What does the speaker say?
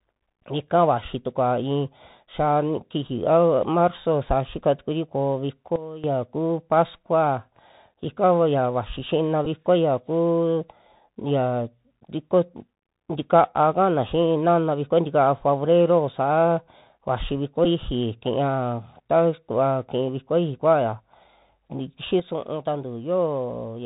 ika vaxi tukua ii xaa kisi a marzo saa xika tukuri ko'o viko ya kuu pascua ika vu ya vaxi, xina viko ya kuu ya viko ntikaa ka'ana xii, naana viko ntikaa fabrero saa vaxi viko iixi kiñaa ta kuva kii viko iixi kuaya ti- xisuu tantu yoo